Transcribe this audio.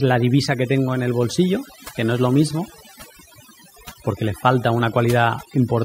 la divisa que tengo en el bolsillo, que no es lo mismo, porque le falta una cualidad importante